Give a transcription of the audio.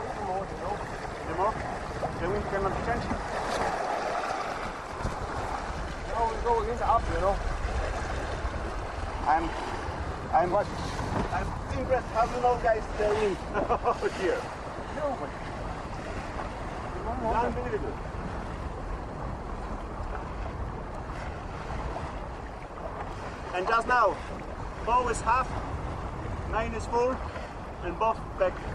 The wind cannot change. Now we go up, you know. I'm, I'm what? I'm impressed how you know guys the wind here. No, but. Unbelievable. And just now, bow is half, nine is full, and both back